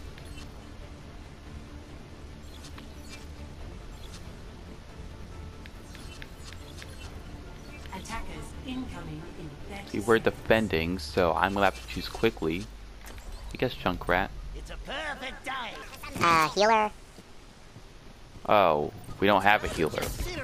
spending, so I'm gonna have to choose quickly. I guess Junkrat. Uh, healer. Oh, we don't have a healer.